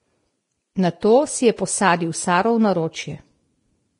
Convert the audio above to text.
Nato si je posadil Saro v naročje.